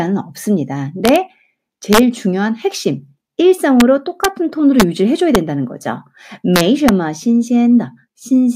없습니다. 근데 제일 중요한 핵심 일상으로 똑같은 톤으로 유지를 해줘야 된다는 거죠. 메이셔마 신신다